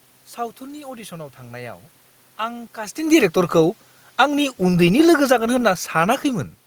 सावथुननि अ'डिशनाव थांनायाव आं कास्टिं डिरेक्टरखौ आंनि उन्दैनि लोगो जागोन होन्ना सानाखैमोन!